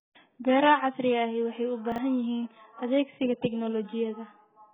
Beeraha casriga ahi waxay u baahan yihiin adeegsiga tignoolajiyada.